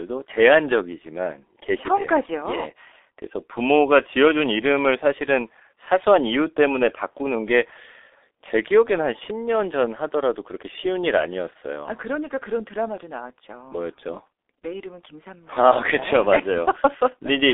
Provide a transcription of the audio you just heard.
분들도 제한적이지만 계시대요. 성까지요. 예. 그래서 부모가 지어준 이름을 사실은 사소한 이유 때문에 바꾸는 게 제 기억엔 한 10년 전 하더라도 그렇게 쉬운 일 아니었어요. 아, 그러니까 그런 드라마도 나왔죠. 뭐였죠? 내 이름은 김삼수. 아, 그렇죠. 맞아요. 근데 이제